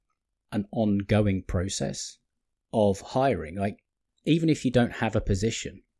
an ongoing process of hiring. Like, even if you don't have a position,